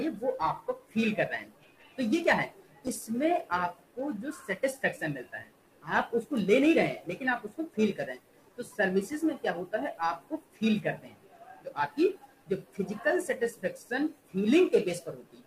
है वो आपको फील कर रहे हैं तो ये क्या है इसमें आपको जो सेटिस्फेक्शन मिलता है आप उसको ले नहीं रहे हैं लेकिन आप उसको फील कर रहे हैं तो सर्विसेज में क्या होता है आपको फील करते हैं तो आपकी जो फिजिकल सेटिस्फेक्शन फीलिंग के बेस पर होती